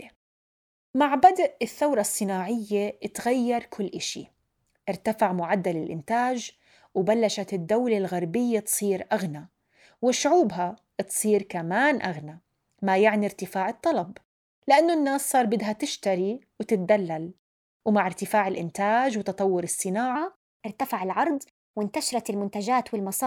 مع بدء الثورة الصناعية تغير كل إشي ارتفع معدل الإنتاج وبلشت الدولة الغربية تصير أغنى وشعوبها تصير كمان أغنى ما يعني ارتفاع الطلب لأنه الناس صار بدها تشتري وتتدلل ومع ارتفاع الإنتاج وتطور الصناعة ارتفع العرض وانتشرت المنتجات والمصانع